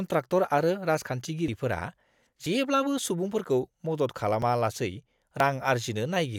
contractor आरो राजखान्थिगिरिफोरा जेब्लाबो सुबुंफोरखौ मदद खालामालासै रां आर्जिनो